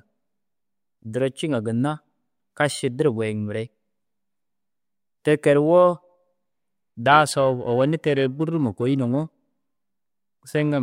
duro ciiŋa ginna kaši dir goyiŋ mire i. Te kee ru woo da soog owoni terere bûruma kôi nuŋu seŋkema